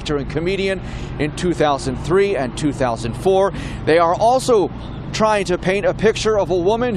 and comedian in 2003 and 2004. They are also trying to paint a picture of a woman